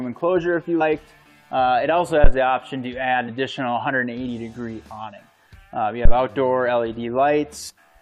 enclosure if you liked. Uh, it also has the option to add additional 180 degree awning. Uh, you have outdoor LED lights.